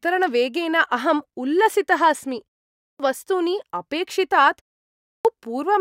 वितरणवेगेन अहं उल्लसितः अस्मि। वस्तूनि अपेक्षितात् पूर्वमेव